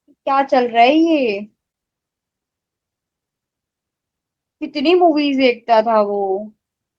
क्या चल रहा है ये कितनी मूवीज देखता था वो